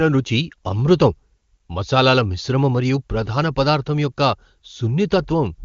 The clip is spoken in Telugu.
రుచి అమృతం! మసాలాల మిశ్రమం మరియు ప్రధాన పదార్ధం యొక్క సున్నితత్వం